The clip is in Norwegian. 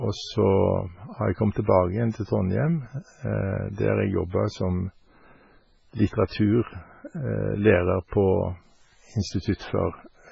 Og så har jeg kommet tilbake igjen til Trondhjem, der jeg jobba som litteraturlærer på Institutt for